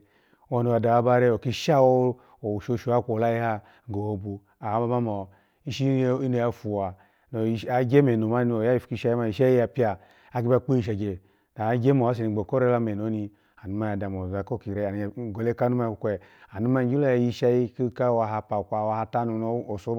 owani odawa bare oki shawo owusoso kwo heye ha go hobo, awama bamo, ishi oni ya fuwa, agye meno mani oya ipu kisha yi mani, ishayi yabiya, aki ba kpiyi shagye awagye mo aseni gbo ko rore lo, ameno ni anoma niya dami moza ko kire, igle kenu mani kwe anomani gyo ya yishayi kawahapa kwawahata, nukomo